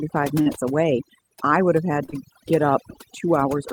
45 minutes away. I would have had to get up two hours